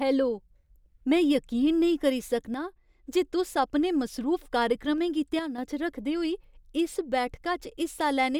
Hello ! में यकीन नेईं करी सकनां जे तुस अपने मसरूफ कार्यक्रमें गी ध्याना च रखदे होई इस बैठका च हिस्सा लैने